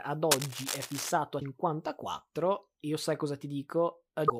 ad oggi è fissato a 54. Io sai cosa ti dico? aggiungo